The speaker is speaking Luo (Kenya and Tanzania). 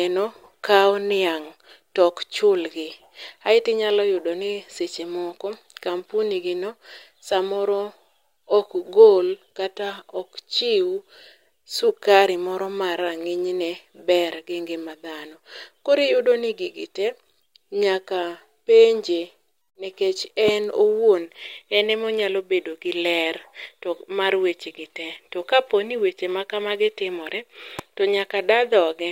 neno kaw niang' tok chul gi. Aeto inyalo yudo ni seche moko kampunigi no samoro ok gol kata ok chiw sukari moro ma rang'iny ne ber gi ngima dhano. Koro iyudo ni gigi te nyaka penje nikech en owuon en emonyalo bedo gi ler tok mar weche gi te. To ka opo ni weche ma kamagi timore to nyaka da dhoge